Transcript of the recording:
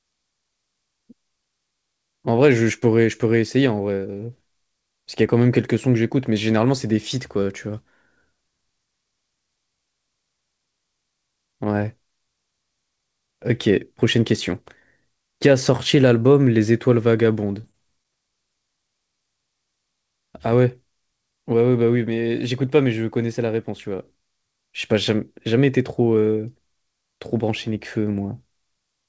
en vrai je, je pourrais je pourrais essayer en vrai euh, parce qu'il y a quand même quelques sons que j'écoute mais généralement c'est des feats quoi tu vois. Ouais. Ok prochaine question. Qui a sorti l'album Les Étoiles Vagabondes? Ah ouais. Ouais ouais bah oui mais j'écoute pas mais je connaissais la réponse tu vois. Je sais pas j'ai jamais, jamais été trop euh, trop branché Nekfeu moi.